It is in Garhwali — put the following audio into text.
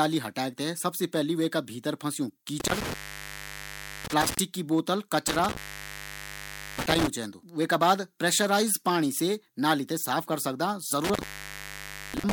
जाली हटेक थें विका भीतर फंसीयु कीचड़, की बोतल, कचरा चेंदु। वेका बाद प्रेसराइज्ड पाणी से नाली थें साफ करी सकदां। जरूरत